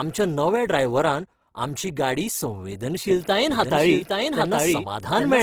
आमच्या नव्या ड्रायव्हरान आमची गाडी संवेदनशीलतायेन हाताळ्ळी तेन्ना समाधान मेळ्ळें